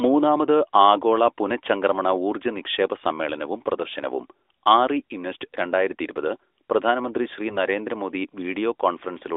മൂന്നാമത് ആഗോള പുനചംക്രമണ ഊർജ നിക്ഷേപ സമ്മേളനവും പ്രദർശനവും ആർഇ ഇന്വെസ്റ്റ് രണ്ടായിരത്തി ഇരുപത് പ്രധാനമന്ത്രി ശ്രീ നരേന്ദ്രമോദി വിഡിയോ കോണ്ഫറൻസിലൂടെ